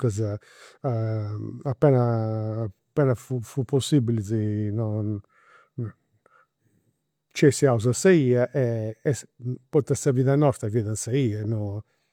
a appena appena fut possibili nci 'essiaus a sa ia, poita sa vida nostra fiat in sa 'ia,